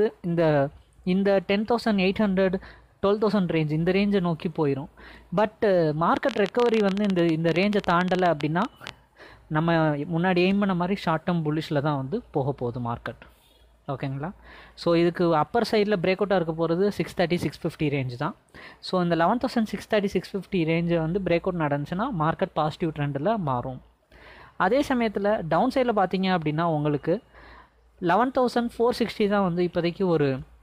இந்த இந்த ten thousand eight hundred twelve thousand range இந்த ரேஞ்சை நோக்கி போயிடும் பட் மார்க்கெட் ரெக்கவரி வந்து இந்த இந்த ரேஞ்சை தாண்டலை அப்படின்னா நம்ம முன்னாடி எய்ம் பண்ண மாதிரி ஷார்ட் டேர்ம் புல்லிஷில் தான் வந்து போக போகுது மார்க்கெட் ஓகேங்களா ஸோ இதுக்கு அப்பர் சைடில் பிரேக் அவுட்டாக இருக்க போகிறது six thirty six fifty range தான் ஸோ இந்த eleven thousand six thirty six fifty ரேஞ்சை வந்து பிரேக் அவுட் நடந்துச்சுன்னா மார்க்கெட் பாசிட்டிவ் ட்ரெண்டில் மாறும் அதே சமயத்தில் டவுன் சைடில் பார்த்தீங்க அப்படின்னா உங்களுக்கு லெவன் தௌசண்ட் ஃபோர் சிக்ஸ்டி தான் வந்து இப்போதைக்கு ஒரு